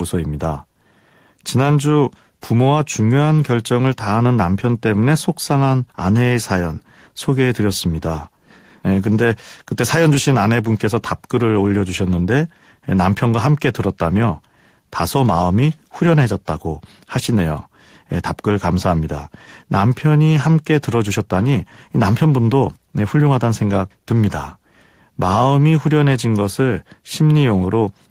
연구소입니다. 지난주 부모와 중요한 결정을 다하는 남편 때문에 속상한 아내의 사연 소개해 드렸습니다. 예, 근데 그때 사연 주신 아내분께서 답글을 올려 주셨는데 예, 남편과 함께 들었다며 다소 마음이 후련해졌다고 하시네요. 예, 답글 감사합니다. 남편이 함께 들어주셨다니 남편분도 네, 훌륭하다는 생각 듭니다. 마음이 후련해진 것을 심리용으로